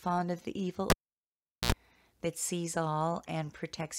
fond of the evil that sees all and protects